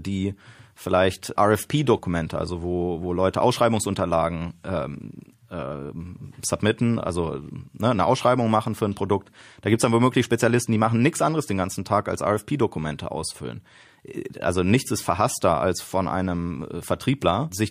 die vielleicht RFP-Dokumente, also wo, wo Leute Ausschreibungsunterlagen ähm, äh, submitten, also ne, eine Ausschreibung machen für ein Produkt. Da gibt es dann womöglich Spezialisten, die machen nichts anderes den ganzen Tag als RFP-Dokumente ausfüllen also nichts ist verhasster als von einem äh, Vertriebler, sich